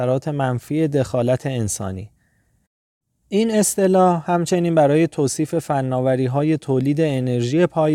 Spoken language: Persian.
اثرات منفی دخالت انسانی. این اصطلاح همچنین برای توصیف فناوری های تولید انرژی